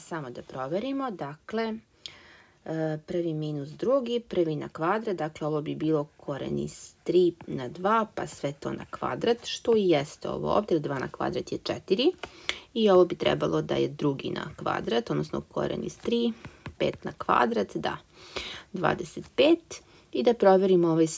Samo da proverimo, dakle, e, prvi minus drugi, prvi na kvadrat, dakle ovo bi bilo koren iz 3 na 2, pa sve to na kvadrat, što i jeste ovo ovdje, 2 na kvadrat je 4 i ovo bi trebalo da je drugi na kvadrat, odnosno koren iz 3, 5 na kvadrat, da. 25 i da proverimo ovaj